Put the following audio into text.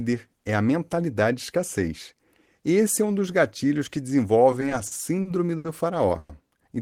líder é a mentalidade de escassez. Esse é um dos gatilhos que desenvolvem a síndrome do faraó.